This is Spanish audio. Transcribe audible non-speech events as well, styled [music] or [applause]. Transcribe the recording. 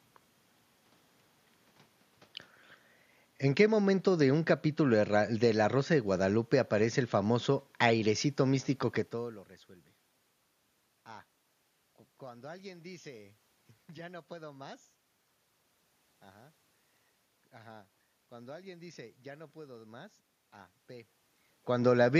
¿En qué momento de un capítulo de, Ra- de La Rosa de Guadalupe aparece el famoso airecito místico que todo lo resuelve? A. Cu- Cuando alguien dice, [laughs] ya no puedo más. Ajá. Ajá. Cuando alguien dice, ya no puedo más. A. B. Cuando la